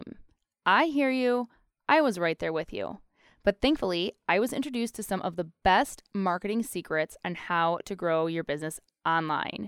I hear you. I was right there with you. But thankfully, I was introduced to some of the best marketing secrets on how to grow your business online.